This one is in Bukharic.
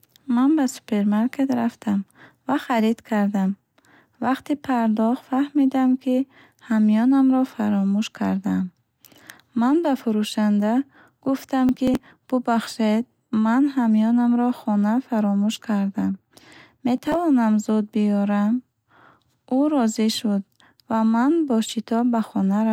Ман ба супермаркет рафтам ва харид кардам. Вақти пардохт фаҳмидам, ки ҳамёнамро фаромӯш кардаам. Ман ба фурӯшанда гуфтам, ки бубахшед, ман ҳамёнамро хона фаромӯш кардам, метавонам зуд биёрам? Ӯ розӣ шуд ва ман бо шитоб ба хона